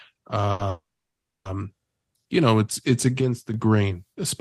um you know, it's it's against the grain,